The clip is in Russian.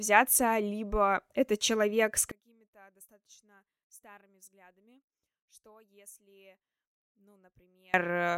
взяться, либо это человек с какими-то достаточно старыми взглядами, что если, ну, например,